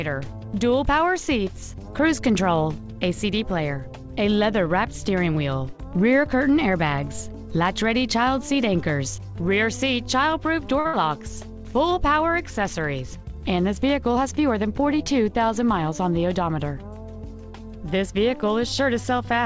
dual power seats, cruise control, a CD player, a leather-wrapped steering wheel, rear curtain airbags, latch-ready child seat anchors, rear seat child-proof door locks, full power accessories, and this vehicle has fewer than 42,000 miles on the odometer. This vehicle is sure to sell